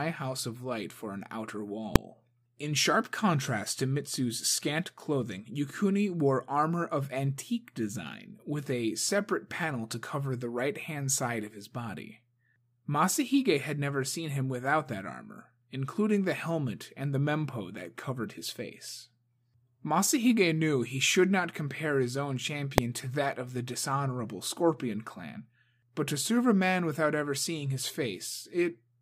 house of light for an outer wall. In sharp contrast to Mitsu's scant clothing, Yokuni wore armor of antique design, with a separate panel to cover the right hand side of his body. Masahige had never seen him without that armor, including the helmet and the mempo that covered his face. Masahige knew he should not compare his own champion to that of the dishonorable Scorpion clan, but to serve a man without ever seeing his face, it